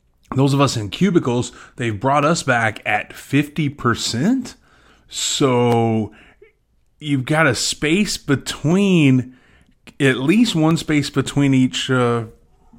Those of us in cubicles, they've brought us back at 50%. So you've got a space between at least one space between each uh,